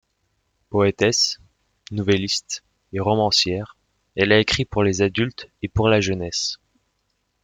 Poétesse, nouvelliste et romancière, elle a écrit pour les adultes et pour la jeunesse.